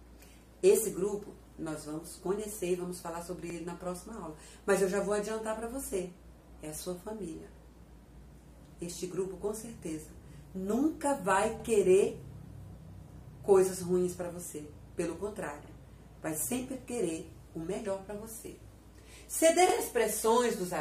Esse grupo nós vamos conhecer e vamos falar sobre ele na próxima aula. Mas eu já vou adiantar para você. É a sua família. Este grupo, com certeza, nunca vai querer coisas ruins para você. Pelo contrário, vai sempre querer o melhor para você. Ceder às pressões dos